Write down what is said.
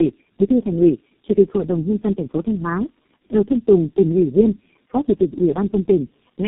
ủy, Bí thư Thành ủy, Chủ tịch Hội đồng nhân dân thành phố Thanh Hóa, Đầu Thanh Tùng, tỉnh ủy viên, Phó Chủ tịch Ủy ban dân tỉnh, lãnh